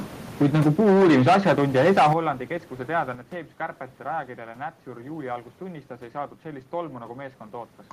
Kuid, nagu Kuu-uurimise asjatundja, ESA Hollandi keskuse teadlane James Carpenter ajakirjale Nature juuli algul tunnistas, ei saadud sellist tolmu, nagu meeskond ootas.